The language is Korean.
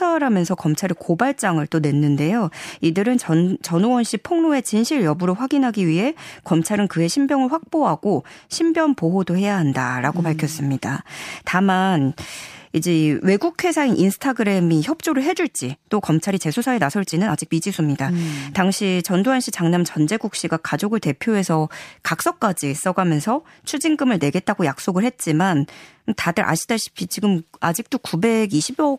수사하라면서 검찰에 고발장을 또 냈는데요. 이들은 전 전호원 씨폭로에 진실 사실 여부를 확인하기 위해 검찰은 그의 신병을 확보하고 신변 보호도 해야 한다라고 음. 밝혔습니다. 다만 이제 외국 회사인 인스타그램이 협조를 해줄지 또 검찰이 재수사에 나설지는 아직 미지수입니다. 음. 당시 전두환 씨 장남 전재국 씨가 가족을 대표해서 각서까지 써가면서 추징금을 내겠다고 약속을 했지만 다들 아시다시피 지금 아직도 920억